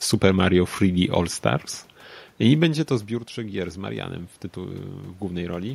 Super Mario 3D All Stars. I będzie to zbiór trzech gier z Marianem w, tytuł, w głównej roli.